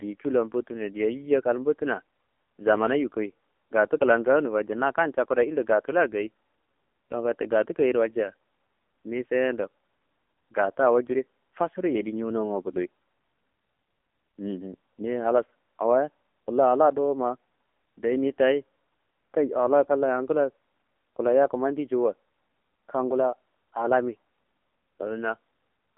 diye cu la fotunoyina ye diye eyiwa kal mbotuna zamana yukoyi gatu klan ganoyiro walcia na kan cakuda ile gatu la gayi do wette gatu gayiro walca niyi sendo gatu awo jili fasuruwuyedii ñonowungu kuduyi. «hesitation » niye halas awoye wola dowu ma deyi ni tayi keyi kan la angula kuloyiya kinmandi jowuwa kanngula a la mi «unitelligible»